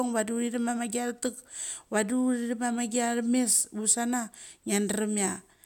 vadi uthi tam mama gia tek vadu uthi thep ma magia thumes usana ngia dram ia